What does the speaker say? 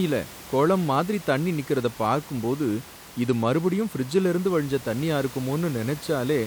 குளம் மாதிரி தண்ணி நிக்கிறத பாக்கும்போது, இது மறுபடியும் ஃபிரிட்ஜ்லேர்ந்து வழிஞ்ச தண்ணியா இருக்குமோனு நெனைச்சாலே